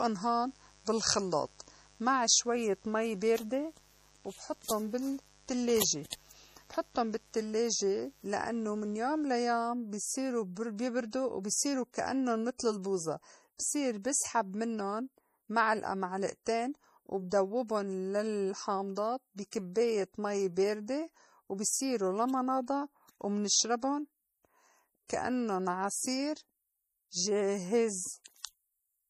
هون بالخلّاط مع شويّة مي باردة وبحطُّن بالتلّاجة بحطُّن بالتلّاجة لإنّو من يوم ليوم بصيرو بيبر- بيبرده وبصيرو كإنُن متل البوظة. بصير بسحب منُّن معلقة معلقتين وبدوّبُن للحامضات بي كبّاية مي باردة وبصيرو لاموناضا ومنشربُن كإنّن عصير جاهز.